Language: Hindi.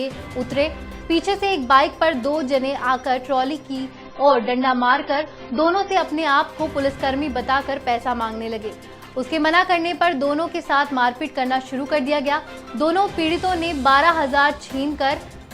उतरे पीछे से एक बाइक पर दो जने आकर ट्रॉली की और डंडा मारकर दोनों से अपने आप को पुलिसकर्मी बताकर पैसा मांगने लगे उसके मना करने पर दोनों के साथ मारपीट करना शुरू कर दिया गया दोनों पीड़ितों ने बारह हजार छीन कर